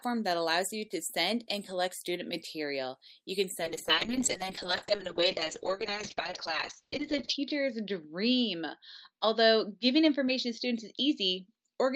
that allows you to send and collect student material. You can send assignments and then collect them in a way that is organized by class. It is a teacher's dream. Although giving information to students is easy,